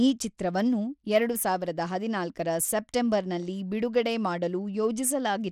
ಈ ಚಿತ್ರವನ್ನು ಎರಡು ಸಾವಿರದ ಹದಿನಾಲ್ಕರ ಸೆಪ್ಟೆಂಬರ್‌ನಲ್ಲಿ ಬಿಡುಗಡೆ ಮಾಡಲು ಯೋಜಿಸಲಾಗಿತ್ತು.